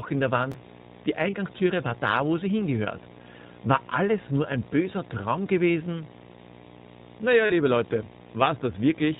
in der Wand. Die Eingangstüre war da, wo sie hingehört. War alles nur ein böser Traum gewesen? Naja, liebe Leute, war es das wirklich?